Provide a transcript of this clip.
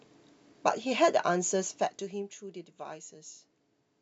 but he had the answers fed to him through the devices